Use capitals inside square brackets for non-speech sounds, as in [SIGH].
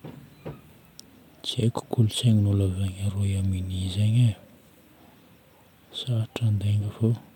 [NOISE] Tsy haiko kolontsain'ny olo avy any Royaume-Uni zagny e. Sarotro handainga fô